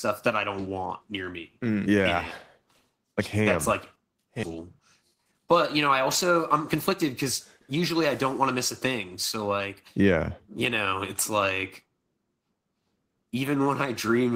stuff that i don't want near me mm, yeah like ham that's like ham. irreversible but you know i also i'm conflicted because usually i don't want to miss a thing so like yeah you know it's like even when i dream